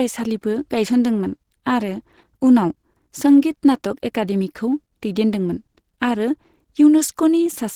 फरायसालिबो गायसनदोंमोन आरो उनाव संगीत नाटक एकादेमीखौ दैदेनदोंमोन, आरो इउनेस्क'नि सासे